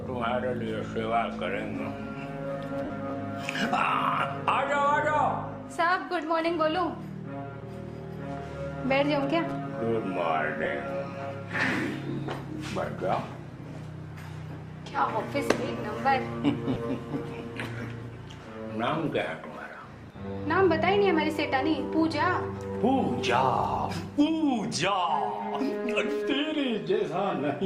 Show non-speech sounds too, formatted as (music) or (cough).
तुम्हारे लिए सेवा करेंगे आ जाओ आ जाओ साहब गुड मॉर्निंग बोलो बैठ जाओ क्या गुड मॉर्निंग बैठ जाओ क्या ऑफिस एक नंबर (laughs) नाम क्या है तुम्हारा नाम बताई नहीं हमारी सेठानी पूजा पूजा पूजा तेरे जैसा नहीं